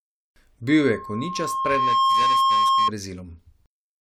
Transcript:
Bil je koničast predmet z enostranskim rezilom.